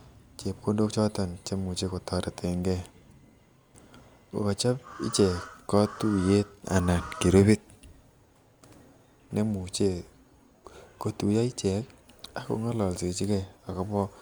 chepkondok choton chemuche kotoreten gee kokochop icheket kotuiyet anan grupit nemuche kotuiyo ichek ak kong'ololsechigee akobo